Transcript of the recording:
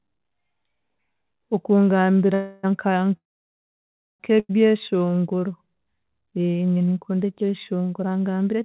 okungambira nka nk'ebyeshongoro. Ninkunda ebyeshongoro angambire